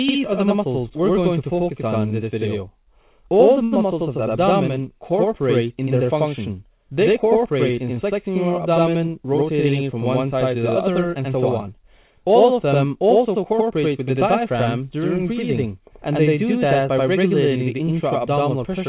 these are the muscles we're going to focus on in this video. All the muscles of the abdomen cooperate in their function. They cooperate in flexing your abdomen, rotating it from one side to the other, and so on. All of them also cooperate with the diaphragm during breathing, and they do that by regulating the intra-abdominal pressure